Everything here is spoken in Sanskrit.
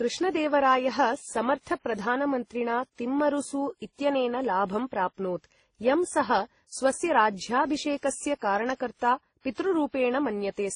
कृष्णदेवरायः समर्थप्रधानमन्त्रिणा तिम्मरुसु इत्यनेन लाभं प्राप्नोत्, यम् सः स्वस्य राज्याभिषेकस्य कारणकर्ता, पितृरूपेण मन्यते